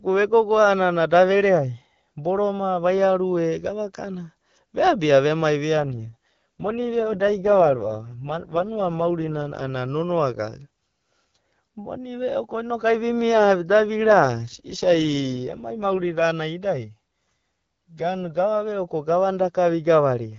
Ko vegogo a'ana da vereai boroma, vairu e gavaka a'ana veabia vemai viania. Moni ve'o da igava ro'ava. Vanuana maurinana a'ana nonoa gaga. Moni ve'o ko ai vimia da vira, isa'i emai maurida a'anai idai. Ganu gava ve'o ko gavana daka vigavania,